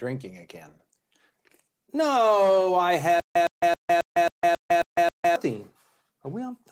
drinking again. No, I haven't Nothing. Are we on?